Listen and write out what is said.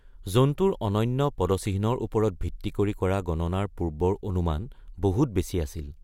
জন্তুৰ অনন্য পদচিহ্নৰ ওপৰত ভিত্তি কৰি কৰা গণনাৰ পূৰ্বৰ অনুমান বহুত বেছি আছিল।